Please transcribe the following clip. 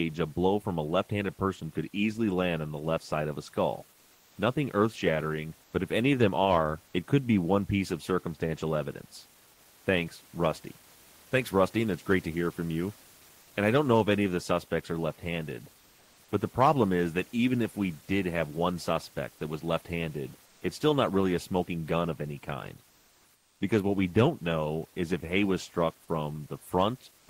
a blow from a left handed person could easily land on the left side of a skull. Nothing earth shattering, but if any of them are, it could be one piece of circumstantial evidence. Thanks, Rusty. Thanks, Rusty, and it's great to hear from you. And I don't know if any of the suspects are left handed. But the problem is that even if we did have one suspect that was left handed, it's still not really a smoking gun of any kind. Because what we don't know is if Hae was struck from the front